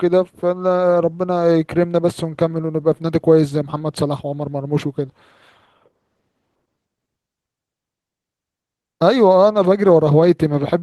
وكده فانا ربنا يكرمنا بس ونكمل ونبقى في نادي كويس زي محمد صلاح وعمر مرموش وكده ايوه آه، انا بجري ورا هوايتي ما بحب